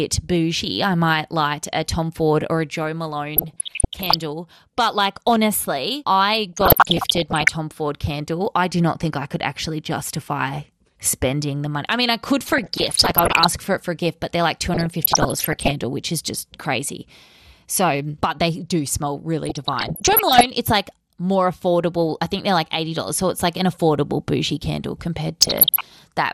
bit bougie, I might light a Tom Ford or a Jo Malone candle. But like honestly, I got gifted my Tom Ford candle. I do not think I could actually justify spending the money. I mean, I could for a gift. Like I would ask for it for a gift, but they're like $250 for a candle, which is just crazy. So, but they do smell really divine. Jo Malone, it's like more affordable. I think they're like $80. So it's like an affordable bougie candle compared to that.